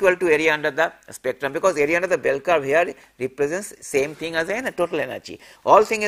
equal to area under the spectrum because area under the bell curve here represents same thing as a total energy. All thing is